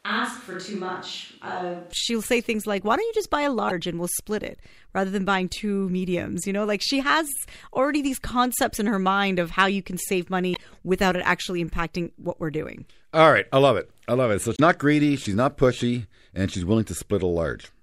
ask for too much. Uh, she'll say things like, "Why don't you just buy a large and we'll split it," rather than buying two mediums. You know, like she has already these concepts in her mind of how you can save money without it actually impacting what we're doing. All right, I love it. I love it. So not greedy, she's not pushy, and she's willing to split a large.